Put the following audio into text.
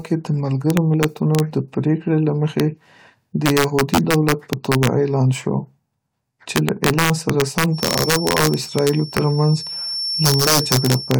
کې د ملګرو ملتونو د پرېکړې له مخې د یهودي دولت په توګه اعلان شو، چې له اعلان سره سم د عربو او اسرایلو تر منځ لومړۍ جګړه پیل